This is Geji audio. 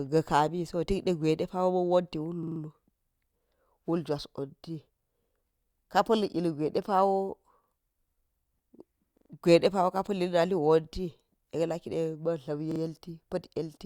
ga̱ ka miso tik de gwe wu, wul jwas wanti ka pa̱l ilgwe depawo gwe de pa̱wa ka pa̱li na̱ na liwu wanti yek lakide yek